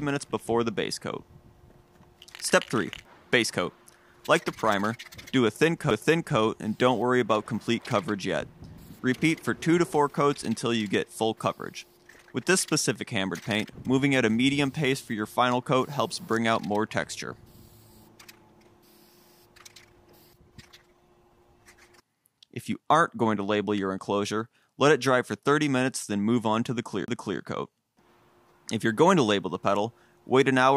minutes before the base coat. Step 3. Base coat. Like the primer, do a thin coat and don't worry about complete coverage yet. Repeat for 2 to 4 coats until you get full coverage. With this specific hammered paint, moving at a medium pace for your final coat helps bring out more texture. If you aren't going to label your enclosure, let it dry for 30 minutes, then move on to the clear coat. If you're going to label the pedal, wait an hour